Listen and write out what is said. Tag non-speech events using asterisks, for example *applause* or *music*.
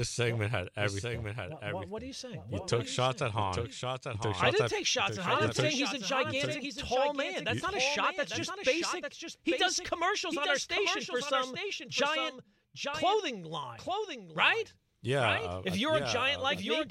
*laughs* this segment what? had everything. What what what are you saying? What, you took you... shots at Hahn. You took shots. I didn't at... take shots at Hahn. I'm took... saying he's a gigantic, tall man. That's you... not a shot. That's just basic. He does commercials on our station for some giant clothing line, right? Yeah. Uh, if you're a